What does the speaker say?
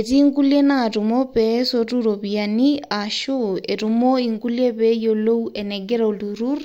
etii nkulie naatumo pee esotu iropiyiani aashu etumo inkulie pee eyiolou enegira olturru